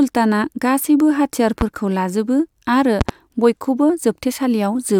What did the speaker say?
सुलताना गासैबो हाथियारफोरखौ लाजोबो आरो बइखौबो जोबथेसालियाव